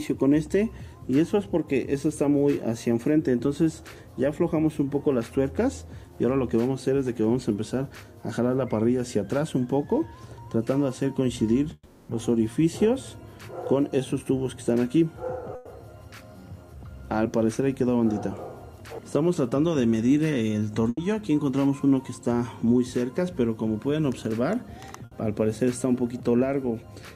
con este y eso es porque eso está muy hacia enfrente entonces ya aflojamos un poco las tuercas y ahora lo que vamos a hacer es de que vamos a empezar a jalar la parrilla hacia atrás un poco tratando de hacer coincidir los orificios con esos tubos que están aquí al parecer ahí quedó bandita estamos tratando de medir el tornillo aquí encontramos uno que está muy cerca pero como pueden observar al parecer está un poquito largo